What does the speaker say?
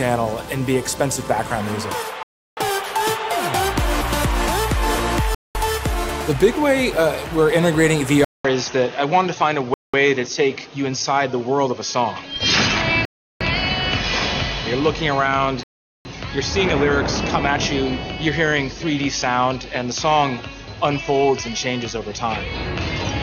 channel and be expensive background music. The big way uh, we're integrating VR is that I wanted to find a way to take you inside the world of a song. You're looking around, you're seeing the lyrics come at you, you're hearing 3D sound, and the song unfolds and changes over time.